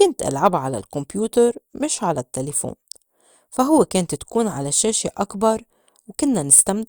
كنت إلعبا على ال computer مش على التّلفون، فا هوّ كانت تكون على شاشة أكبر وكنّا نستمتع